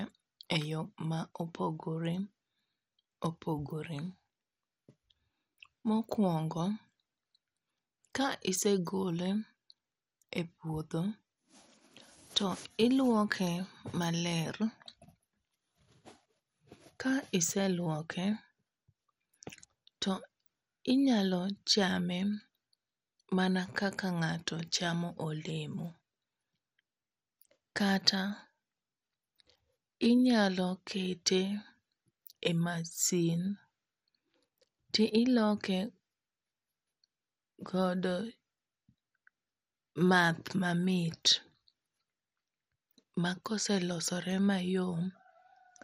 e yo ma opogore opogore. Mokwongo, ka isegole e puodho to ilwoke maler, ka iselwoke to inyalo chame mana kaka ng'ato chamo olemo. Kata inyalo kete e masin ti iloke kod math mamit ma koselosore mayom,